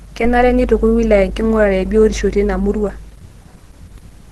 Kenare neitukuj wilaya enking'urare e biotisho teina murua